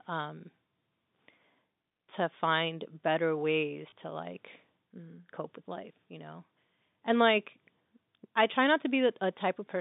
um to find better ways to like mm. cope with life, you know. And like I try not to be a type of